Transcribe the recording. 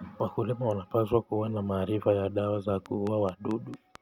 Wakulima wanapaswa kuwa na maarifa ya dawa za kuua wadudu.